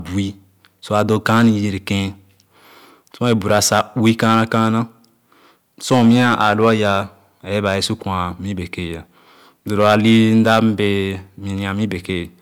buì su ado kaani yere kèn ba buì sá uwi kaana kaana sɔr-mìa ee aafoo ayaa naba wɛɛ sor kwa mìì-bekee doo anì mda bee ɔ̃n mìì-bekee